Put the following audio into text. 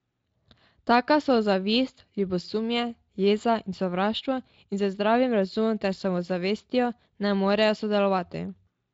Taka so zavist, ljubosumje, jeza in sovraštvo in z zdravim razumom ter samozavestjo ne morejo sodelovati.